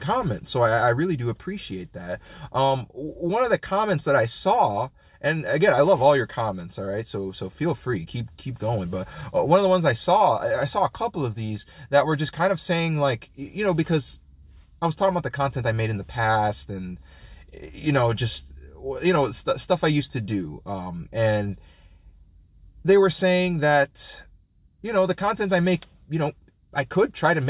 comments. So I, I really do appreciate that. Um, one of the comments that I saw, and again, I love all your comments. All right, so so feel free, keep keep going. But uh, one of the ones I saw, I, I saw a couple of these that were just kind of saying like, you know, because I was talking about the content I made in the past, and you know, just you know, st stuff I used to do, um, and they were saying that, you know, the content I make, you know, I could try to